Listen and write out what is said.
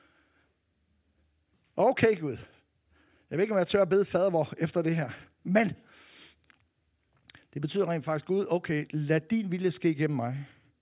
Okay, Gud. Jeg ved ikke, om jeg tør at bede fadervor efter det her. Men det betyder rent faktisk, Gud, okay, lad din vilje ske igennem mig,